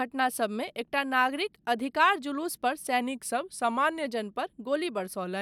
घटना सबमे एकटा नागरिक अधिकार जुलूस पर सैनिक सब सामान्य जन पर गोली बरसौलनि।